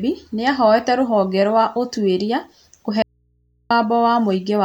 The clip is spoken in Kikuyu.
nĩahoete rũhonge rwa ũtũĩria kũhe mũgambo wa mũingĩ